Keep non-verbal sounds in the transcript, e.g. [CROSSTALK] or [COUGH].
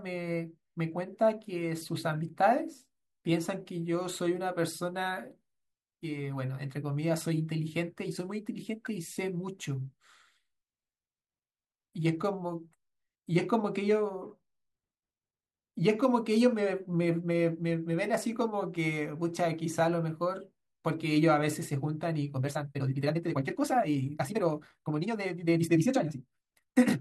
me, me cuenta que sus amistades piensan que yo soy una persona que, bueno, entre comillas, soy inteligente y soy muy inteligente y sé mucho. Y es como, y es como que ellos, y es como que ellos me, me, me, me, me ven así como que, pucha, quizá a lo mejor, porque ellos a veces se juntan y conversan, pero de- literalmente de cualquier cosa y así, pero como niños de, de, de 18 años, así. [CLEARS THROAT]